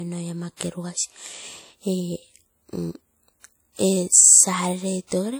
ama kerugasi ee saturday oito